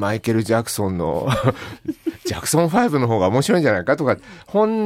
マイケル・ジャクソンの ジャクソン5の方が面白いんじゃないかとか本音